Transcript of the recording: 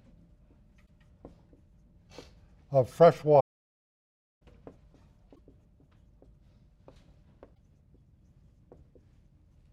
of fresh water